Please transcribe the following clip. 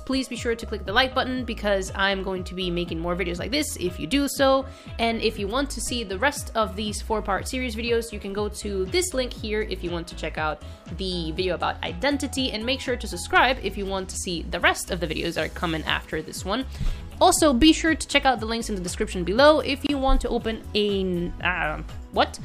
please be sure to click the like button because I'm going to be making more videos like this if you do so. And if you want to see the rest of these four-part series videos, you can go to this link here if you want to check out the video about identity and make sure to subscribe subscribe if you want to see the rest of the videos that are coming after this one. Also, be sure to check out the links in the description below if you want to open a... Uh, what?